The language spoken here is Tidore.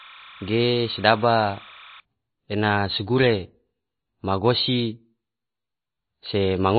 ge sedaba ena sogure ma gosi se ma